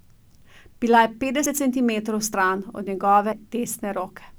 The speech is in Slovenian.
Bila je petdeset centimetrov stran od njegove desne roke.